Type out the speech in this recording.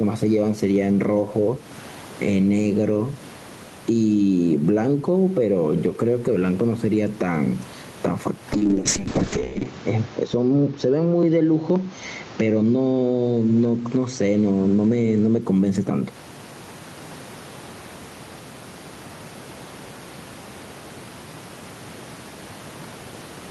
más se llevan serían rojo, eh, negro y blanco, pero yo creo que blanco no sería tan, tan factible así porque eh, pues, son, se ven muy de lujo, pero no, no, no sé, no, no me, no me convence tanto.